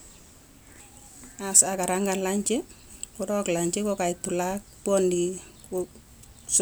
as akarangan lanchi, korok lanchi kokaitu laak pwani ko s